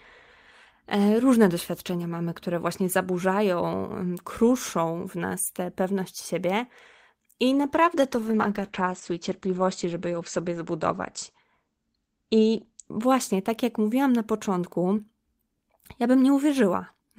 E, różne doświadczenia mamy, które właśnie zaburzają, kruszą w nas tę pewność siebie, i naprawdę to wymaga czasu i cierpliwości, żeby ją w sobie zbudować. I właśnie, tak jak mówiłam na początku, ja bym nie uwierzyła,